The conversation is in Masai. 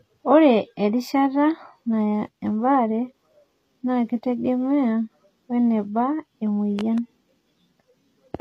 ore erishata naya ebaare naa kitegemea we neba emoyian